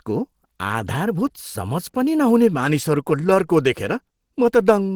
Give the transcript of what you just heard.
आधारभूत समझ पनि नहुने मानिसहरूको लर्को देखेर म त